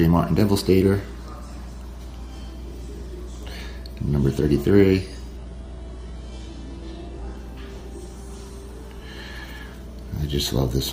Martin Devil Stater number 33. I just love this